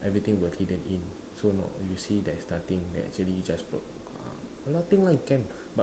everything will hidden in so not you see there is nothing there actually just a lot of thing lah can but